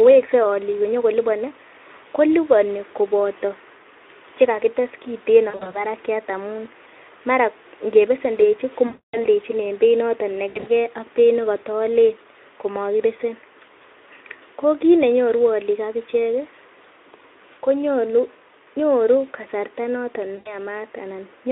olik konyo koliboni koliboni koboto che kagites kiten koba barakyat amun mara ngebesendechin komokioldechin en beit noton nemakerge ak ne kotoalen komakibesen. Ko kit nenyoru olik ak ichek konyoru kasarta noton neyamat anan